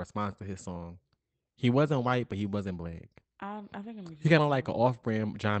response to his song. He wasn't white, but he wasn't black. I, um, I think I'm. He kind of like an off brand Jon